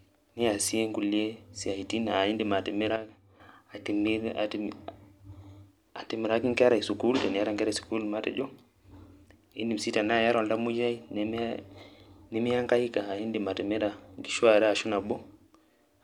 niasie nkulie siaitin ah idim atimira ki nkera esukuul, teniata nkera esukuul matejo, idim si tenaa iyata oltamoyiai nimiankaika, ah idim atimira nkishu are ashu nabo,